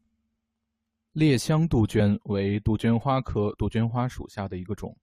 烈香杜鹃为杜鹃花科杜鹃花属下的一个种。